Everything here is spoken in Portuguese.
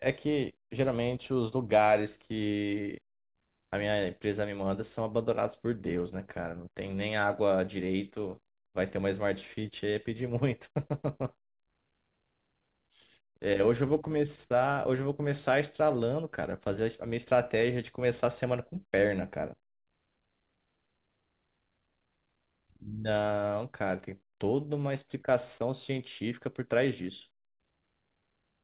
é que geralmente os lugares que a minha empresa me manda são abandonados por Deus, né, cara? Não tem nem água direito. Vai ter uma Smart Fit aí, é pedir muito. É, hoje eu vou começar, hoje eu vou começar estralando, cara, fazer a minha estratégia de começar a semana com perna, cara. Não, cara, tem toda uma explicação científica por trás disso.